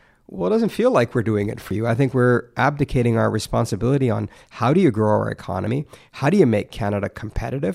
well, it doesn't feel like we're doing it for you. I think we're abdicating our responsibility on how do you grow our economy? How do you make Canada competitive?